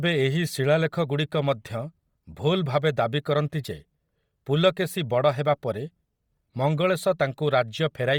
ଏହି ଶିଳାଲେଖଗୁଡ଼ିକ ମଧ୍ୟ ଭୁଲ୍ ଭାବେ ଦାବି କରନ୍ତି ଯେ ପୁଲକେଶି ବଡ଼ ହେବା ପରେ ମଙ୍ଗଳେଶ ତାଙ୍କୁ ରାଜ୍ୟ ଫେରାଇ